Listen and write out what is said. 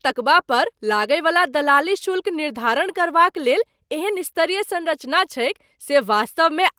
तकबा पर लागयवला दलाली शुल्क निर्धारण करबाक लेल एहन स्तरीय संरचना छैक से वास्तवमे